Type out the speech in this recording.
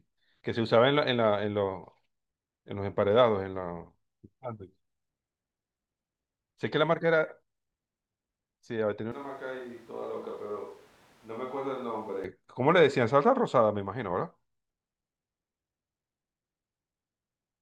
que se usaba en, la- en, la- en, los, en los emparedados, en la... Sé que la marca era, sí, tenía una marca ahí toda loca, pero no me acuerdo el nombre. ¿Cómo le decían? Salsa rosada, me imagino, ¿verdad?